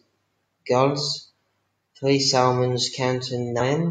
"Gules, three salmons counter-naiant